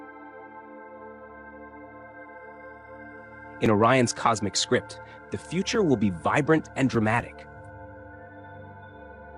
In Orion's cosmic script, the future will be vibrant and dramatic.